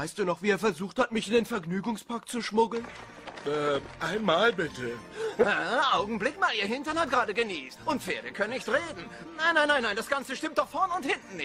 Weißt du noch, wie er versucht hat, mich in den Vergnügungspark zu schmuggeln? Äh, einmal bitte. Ha, Augenblick mal, ihr Hintern hat gerade genießt. Und Pferde können nicht reden. Nein, nein, nein, nein, das Ganze stimmt doch vorn und hinten